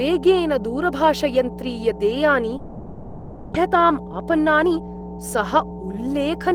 वेगेन दूरभाषयन्त्रीयदेयानि मुख्यतां आपन्नानि, सः उल्लेखनीयः